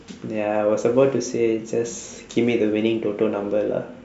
ya I was about to say just give me the winning toto number lah